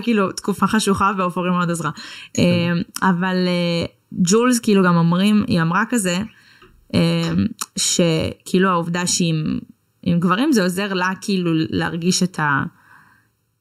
כאילו תקופה חשוכה ועופרים מאוד עזרה. כן. אה, אבל אה, ג'ולס כאילו גם אומרים, היא אמרה כזה, אה, שכאילו העובדה שהיא עם, גברים זה עוזר לה כאילו להרגיש את ה...